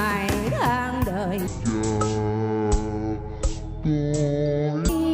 tôi